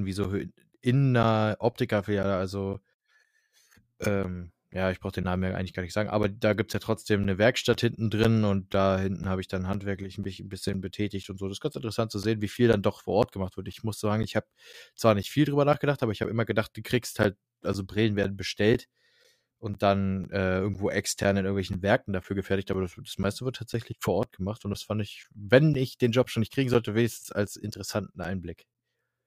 wie so in einer Optikerfiliale, also ähm, ja, ich brauche den Namen ja eigentlich gar nicht sagen, aber da gibt es ja trotzdem eine Werkstatt hinten drin und da hinten habe ich dann handwerklich ein bisschen betätigt und so. Das ist ganz interessant zu sehen, wie viel dann doch vor Ort gemacht wird. Ich muss sagen, ich habe zwar nicht viel drüber nachgedacht, aber ich habe immer gedacht, du kriegst halt also Brillen werden bestellt und dann äh, irgendwo extern in irgendwelchen Werken dafür gefertigt, aber das, das, meiste wird tatsächlich vor Ort gemacht und das fand ich, wenn ich den Job schon nicht kriegen sollte, wenigstens als interessanten Einblick.